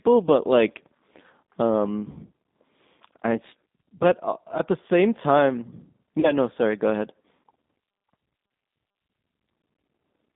people, but like um I, but uh, at the same time, no, sorry, go ahead.